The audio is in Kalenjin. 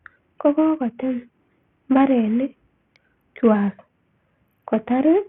ko kotem mbarenik kwak